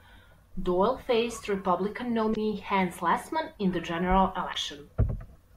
Doyle faced Republican nominee Hans Lessmann in the general election.